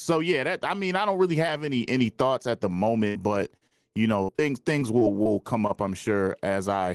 so yeah, that I mean, I don't really have any any thoughts at the moment, but you know, things things will will come up, I'm sure, as I